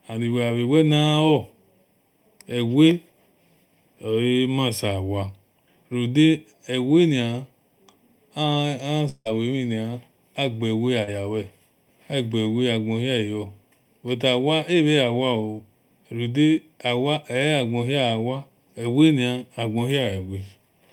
and weavawe nao awie oamase awie udia ewia ni nasewimini agewie yawe agewie agehieo but awie ava-awie o rudia awie o ognhiawie